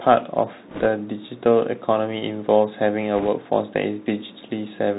part of the digital economy involves having a workforce that is digitally savvy